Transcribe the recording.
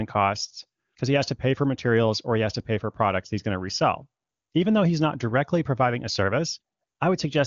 costs because he has to pay for materials or he has to pay for products he's going to resell. Even though he's not directly providing a service, I would suggest